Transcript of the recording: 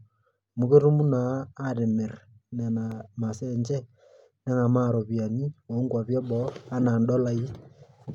amu ketum naa atimir Nena, masaa enye. nengamaa ropiyiani eboo anaa dolai,